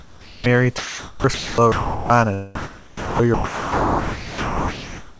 married Ursula Ranin, lawyer